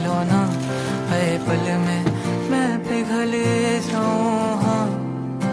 लो ना है पल में मैं पिघल जाऊँ हाँ